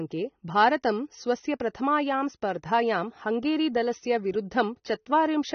भारतं स्वस्य प्रथमायां स्पर्धायां, हङ्गेरीदलस्य विरुद्धं चत्वारिंशत्